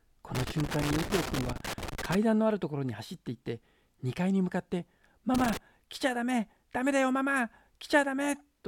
この瞬間に右京君は階段のあるところに走っていって、2階に向かって、ママ、来ちゃダメダメだよママ来ちゃダメ